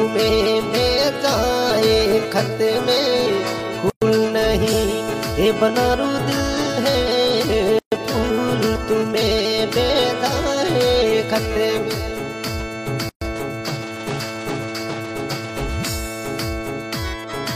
तुम्हें में जाए खत में फूल नहीं हे बनारुद है फूल तुम्हें बेदाए खत में